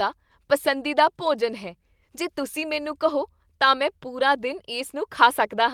ਦਾ ਪਸੰਦੀਦਾ ਭੋਜਨ ਹੈ, ਜੇ ਤੁਸੀਂ ਮੈਨੂੰ ਕਹੋ, ਤਾਂ ਮੈਂ ਪੂਰਾ ਦਿਨ ਇਸ ਨੂੰ ਖਾ ਸਕਦਾ